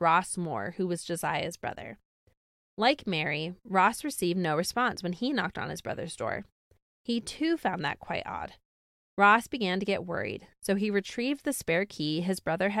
Ross Moore, who was Josiah's brother. Like Mary, Ross received no response when he knocked on his brother's door. He too found that quite odd. Ross began to get worried, so he retrieved the spare key his brother had